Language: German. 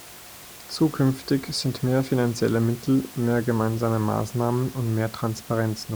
Zukünftig sind mehr finanzielle Mittel, mehr gemeinsame Maßnahmen und mehr Transparenz